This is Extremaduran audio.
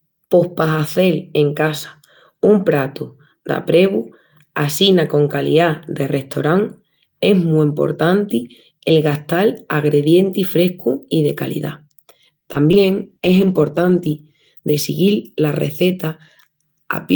Pos pa hazel en casa un pratu d'aprevu, assina con calidá de restorán, es mu emportanti el gastal agredientis frescus i de calidá. Tamién es emportanti de siguil las rezetas a